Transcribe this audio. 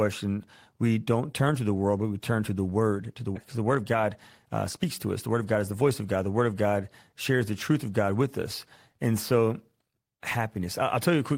question, we don't turn to the world, but we turn to the Word, to the because the Word of God uh, speaks to us. The Word of God is the voice of God. The Word of God shares the truth of God with us. And so, happiness. I'll, I'll tell you a quick